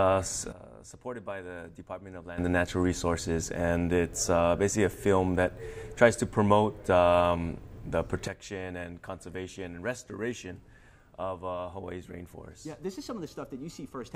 uh, uh, supported by the Department of Land and Natural Resources, and it's uh, basically a film that tries to promote um, the protection and conservation and restoration of uh, Hawaii's rainforest. Yeah, this is some of the stuff that you see firsthand.